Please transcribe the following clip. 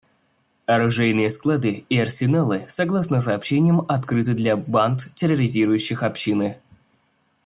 Оружейные склады и арсеналы, согласно сообщениям, открыты для банд, терроризирующих общины.